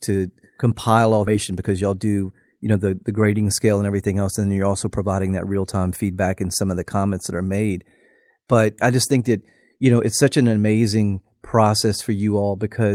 to compile all information because y'all do you know the, the grading scale and everything else and you're also providing that real-time feedback in some of the comments that are made but i just think that you know it's such an amazing process for you all because